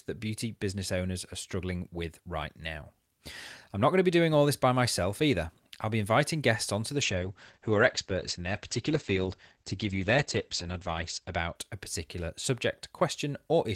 that beauty business owners are struggling with right now. I'm not going to be doing all this by myself either. I'll be inviting guests onto the show who are experts in their particular field to give you their tips and advice about a particular subject, question, or